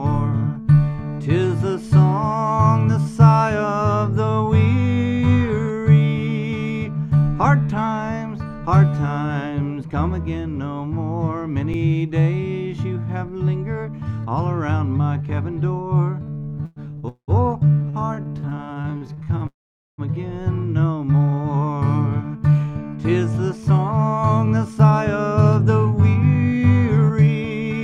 Tis the song, the sigh of the weary. Hard times, hard times come again no more. Many days you have lingered all around my cabin door.